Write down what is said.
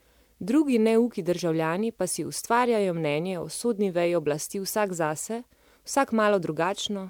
Drugi neuki državljani pa si ustvarjajo mnenje o sodni veji oblasti vsak zase, vsak malo drugačno,